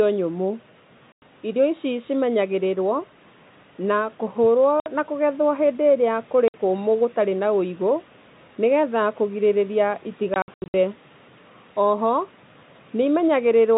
nyũmũ. Irio ici cimenyagĩrĩrwo na kũhũrwo na kũgethwo rĩrĩa kũrĩ kũũmũ gũtarĩ na ũigũ nĩgetha kũgirĩrĩria itikagume. O ho nĩ imenyagĩrĩrwo